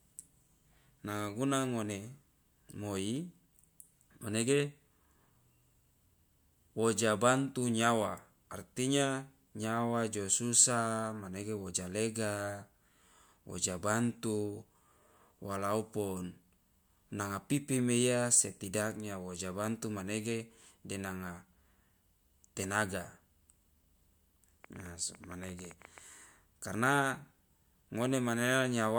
Nanga guna ngone moi manege wo ja bantu nyawa artinya nyawa jo susah manege wo ja lega, wo ja bantu, walaupun nanga pipi meiya setidaknya wo ja bantu manege de nanga tenaga, ha sugmanege karena ngone manena nyawa